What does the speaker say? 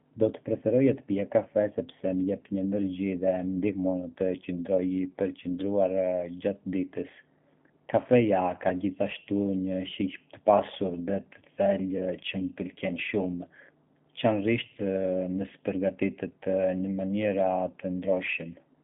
Do të preferoja të pija kafe sepse më jep një energji dhe më ndihmon të qëndroj i përqendruar gjatë ditës. Kafeja ka gjithashtu një shije të pasur dhe të thellë që më pëlqen shumë, veçanërisht nëse përgatitet në mënyra të ndryshme.